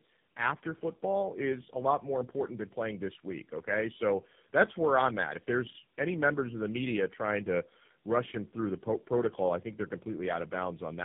after football is a lot more important than playing this week. Okay. So that's where I'm at. If there's any members of the media trying to rush him through the po- protocol, I think they're completely out of bounds on